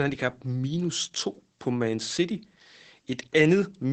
Handicap minus 2 på Man City. Et andet